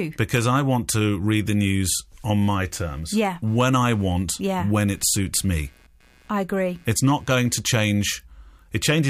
Me too. Because I want to read the news on my terms. Yeah. When I want, yeah. when it suits me. I agree. It's not going to change it changes